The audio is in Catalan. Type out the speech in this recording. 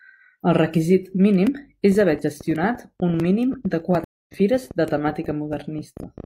El requisit mínim és haver gestionat un mínim de quatre fires de temàtica modernista.